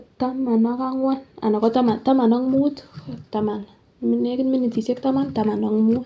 taman ak angwan anako taman taman ak mut taman nekit minitishek taman taman taman ak mut